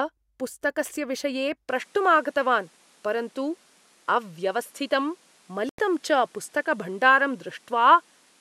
पुस्तकस्य विषये प्रष्टुम् आगतवान्, परन्तु अव्यवस्थितं मलितं च पुस्तकभण्डारं दृष्ट्वा